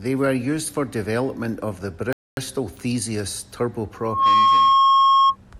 They were used for development of the Bristol Theseus turboprop engine.